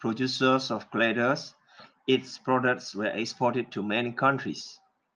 producer of gliders, its products were exported to many countries.